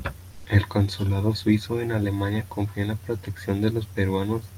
El consulado suizo en Alemania confía la protección de los peruanos